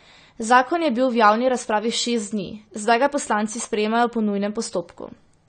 Zakon je bil v javni razpravi šest dni, zdaj ga poslanci sprejemajo po nujnem postopku.